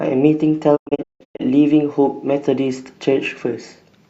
I Am meeting Talmadge At Living Hope Methodist Church First